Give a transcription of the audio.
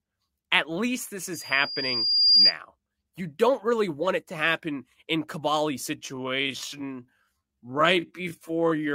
At least this is happening now. You don't really want it to happen in Cavalli's situation right before your